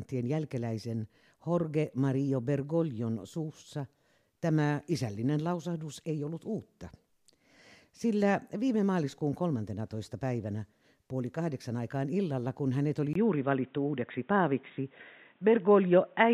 jälkeläisen Jorge Mario Bergoglion suussa tämä isällinen lausahdus ei ollut uutta – sillä viime maaliskuun 13. päivänä puoli kahdeksan aikaan illalla, kun hänet oli juuri valittu uudeksi paaviksi, Bergoglio